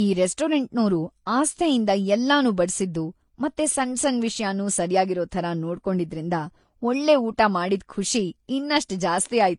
ಈ ರೆಸ್ಟೋರಂಟ್ನೋರು ಆಸ್ಥೆಯಿಂದ ಎಲ್ಲನೂ ಬಡ್ಸಿದ್ದು ಮತ್ತೆ ಸಣ್ ಸಣ್ ವಿಷ್ಯನೂ ಸರ್ಯಾಗಿರೋ ಥರ ನೋಡ್ಕೊಂಡಿದ್ರಿಂದ ಒಳ್ಳೆ ಊಟ ಮಾಡಿದ್‌ ಖುಷಿ ಇನ್ನಷ್ಟ್ ಜಾಸ್ತಿ ಆಯ್ತು.